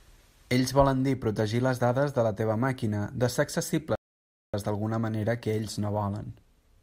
Ells volen dir protegir les dades de la teva màquina de ser accessibles d'alguna manera que ells no volen.